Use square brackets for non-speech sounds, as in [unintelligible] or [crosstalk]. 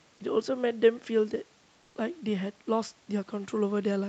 it also made them feel [unintelligible] like they had lost their control over their